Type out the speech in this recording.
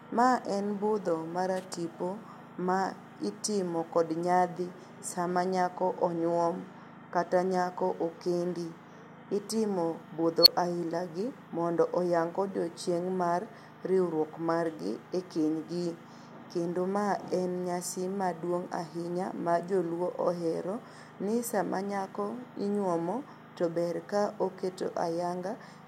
Ma en budho maratipo maitimo kod nyadhi sama nyako onyuom kata nyako okendi. Itimo budho ailagi mondo oyangi odiochieng' mar riuruok margi e kenygi kendo ma en nyasi maduong' ainya ma joluo ohero ni sama nyako inyuomo tober kaoketo ayanga